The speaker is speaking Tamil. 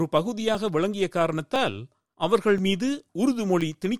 பகுதியாக விளங்கிய காரணத்தால் அவர்கள் மீது உருது மொழி